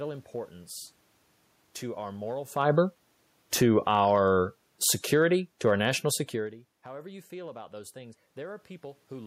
importance to our moral fiber, to our security, to our national security, however you feel about those things, there are people who